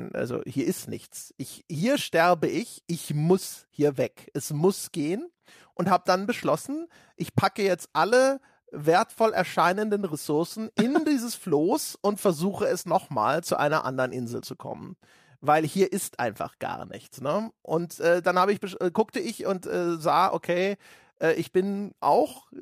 also hier ist nichts. Ich, hier sterbe ich, ich muss hier weg. Es muss gehen. Und habe dann beschlossen, ich packe jetzt alle wertvoll erscheinenden Ressourcen in dieses Floß und versuche es nochmal zu einer anderen Insel zu kommen. Weil hier ist einfach gar nichts. Ne? Und äh, dann habe ich äh, guckte ich und äh, sah, okay, äh, ich bin auch